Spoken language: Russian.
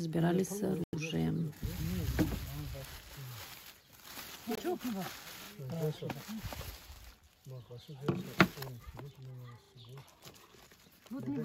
разбирались с оружием. Вот не